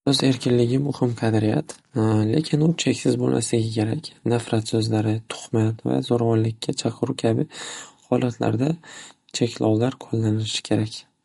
So'z erkinligi muhim qadriyat. Lekin u cheksiz bo'lmasligi kerak. Nafrat so'zlari, tuhmat va zo'ravonlikka chaqiruv kabi holatlarda cheklovlar qo'llanilishi kerak.